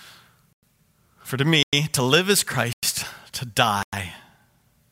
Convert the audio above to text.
for to me to live is Christ, to die